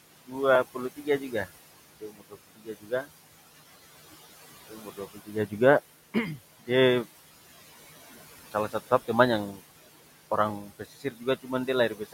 dua puluh tiga juga de umur dua puluh tiga juga de umur dua puluh tiga juga- de salah satu sa pu teman yang orang pesisir juga, cuman de lahir besar